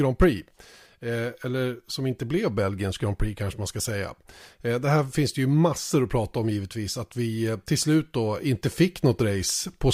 Grand Prix. Eh, eller som inte blev Belgiens Grand Prix kanske man ska säga. Eh, det här finns det ju massor att prata om givetvis. Att vi eh, till slut då inte fick något race på